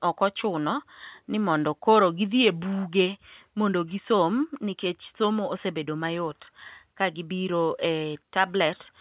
ok ochuno ni mondo koro gidhi e buge mondo gisom nikech somo osebedo mayot, kagibiro e tablets